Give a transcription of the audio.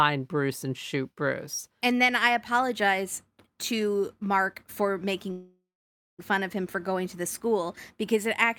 find Bruce and shoot Bruce. And then I apologize to Mark for making fun of him for going to the school because it actually